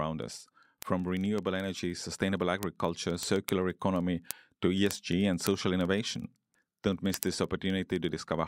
around us, from renewable energy, sustainable agriculture, circular economy, to ESG and social innovation. Don't miss this opportunity to discover